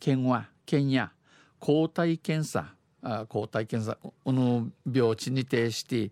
県は県や抗体検査あ抗体検査この病地に停して、